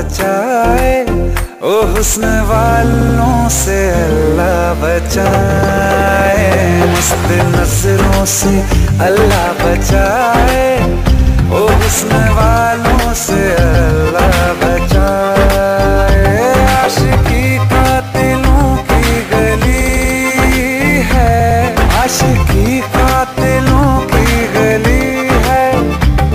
बचाए ओ हुस्न वालों से अल्लाह बचाए मस्त नजरों से अल्लाह बचाए ओ हुस्न वालों से अल्लाह बचाए आशिकी का दिलों की गली है आशिकी का की गली है